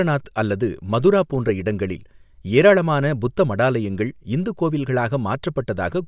சாரநாத் அல்லது மதுரா போன்ற இடங்களில் ஏராளமான புத்த மடாலயங்கள் இந்து கோவில்களாக மாற்றப்பட்டதாகக்